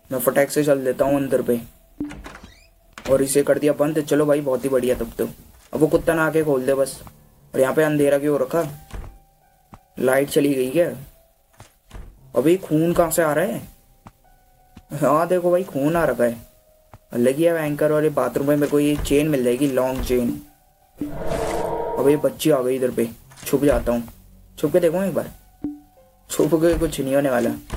मैं फटैक से चल देता हूँ अंदर पे और इसे कर दिया बंद चलो भाई बहुत ही बढ़िया तब तो अब वो कुत्ता ना आके खोल दे बस और यहाँ पे अंधेरा क्यों रखा लाइट चली गई क्या अभी खून कहाँ से आ रहा है हाँ देखो भाई खून आ रखा है अलग ही है एंकर और ये बाथरूम में मेरे को ये चेन मिल जाएगी लॉन्ग चेन अब ये बच्ची आ गई इधर पे छुप जाता हूँ छुप के देखो एक बार छुप के कुछ नहीं होने वाला